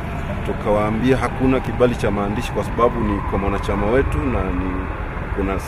tukawaambia hakuna kibali cha maandishi kwa sababu ni kwa mwanachama wetu na ni kuna